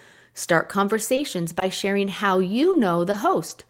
Start conversations by sharing how you know the host.